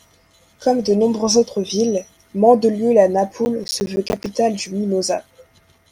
Comme de nombreuses autres villes, Mandelieu-la-Napoule se veut capitale du mimosa.